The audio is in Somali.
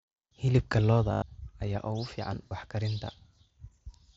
Hilibka lo'da ayaa ugu fiican wax-karinta.